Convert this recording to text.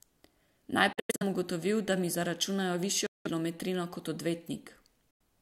Najprej sem ugotovil, da mi zaračunajo višjo kilometrino kot odvetnik.